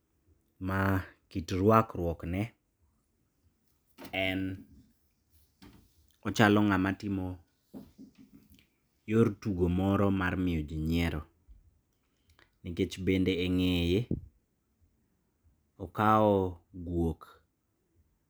makit ruakruokne en ochalo ng'ama timo yor tugo moro mar miyo jii nyiero, nikech bende e ng'eye okao guok